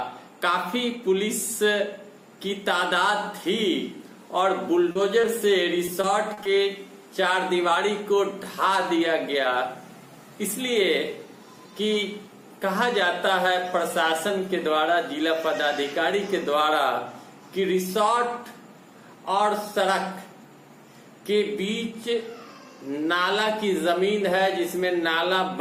काफी पुलिस की तादाद थी और बुलडोजर से रिसोर्ट के चार दीवारी को ढा दिया गया इसलिए कि कहा जाता है प्रशासन के द्वारा जिला पदाधिकारी के द्वारा कि रिसॉर्ट और सड़क के बीच नाला की जमीन है जिसमें नाला